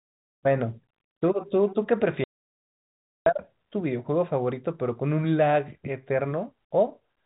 Bueno, ¿tú, tú, tú qué prefieres? ¿jugar tu videojuego favorito pero con un lag eterno o